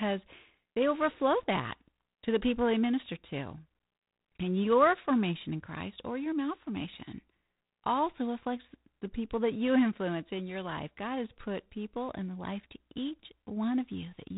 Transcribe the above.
they overflow that to the people they minister to. And your formation in Christ or your malformation also affects the people that you influence in your life. God has put people in the life to each one of you that